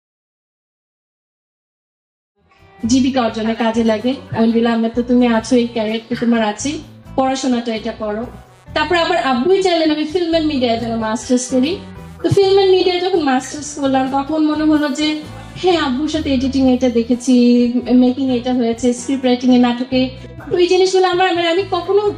বলো মার্কেটিং এ করতে যাতে জীবনে জীবিকা অর্জনে কাজে লাগে আমি বললাম তো তুমি আছো এই ক্যারিয়ারটা তোমার আছে পড়াশোনাটা এটা করো তারপর আবার আব্বুই চাইলেন আমি ফিল্ম অ্যান্ড মিডিয়ায় যেন মাস্টার্স করি তো ফিল্ম অ্যান্ড মিডিয়ায় যখন মাস্টার্স করলাম তখন মনে হলো যে হ্যাঁ আব্বুর সাথে এডিটিং এটা দেখেছি মেকিং এটা হয়েছে স্ক্রিপ্ট রাইটিং এ নাটকে ওই জিনিসগুলো আমার মানে আমি কখনো